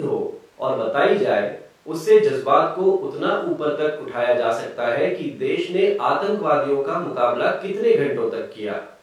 हो, और बतायी जाए, उससे जज़्बात को उतना उपर तक उठाया जा सकता है, कि देश ने आतंकवादियों का मुकाबला कितने घंटों तक किया